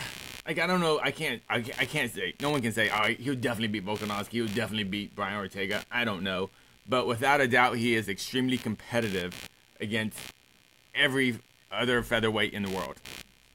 like I don't know, I can't, I, I can't say. No one can say, oh, he'll definitely beat Volkanovski. He'll definitely beat Brian Ortega. I don't know, but without a doubt, he is extremely competitive against every other featherweight in the world.